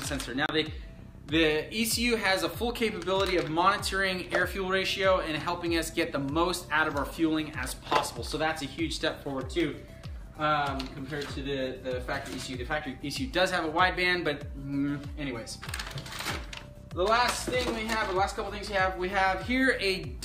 sensor. Now the, the ECU has a full capability of monitoring air fuel ratio and helping us get the most out of our fueling as possible. So that's a huge step forward too. Um, compared to the, the factory ECU. The factory ECU does have a wideband, but mm, anyways. The last thing we have, the last couple things we have, we have here a